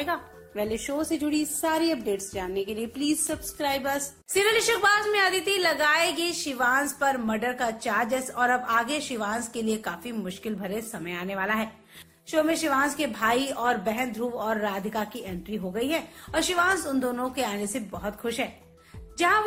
पाएगा वेले शो से जुड़ी सारी अपडेट्स जानने के लिए please subscribe us serial Ishqbaaz में अदिति लगाएगी शिवांश पर मर्डर का चार्जेस और अब आगे शिवांश के लिए काफी मुश्किल भरे समय आने वाला है शो में शिवांश के भाई और बहन ध्रुव और राधिका की एंट्री हो गई है और शिवांश उन दोनों के आने से बहुत खुश है जहां